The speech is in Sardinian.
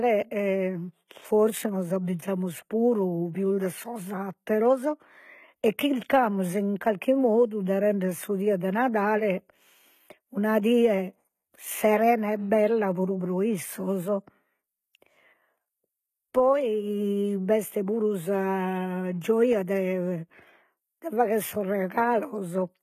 forsis nos abbizamus puru pius de sos atteros e chircamus in carchi modu de render sa die de Nadale una die serena e bella, puru pro issos. Poi b'est puru sa gioja de de fagher sos regalos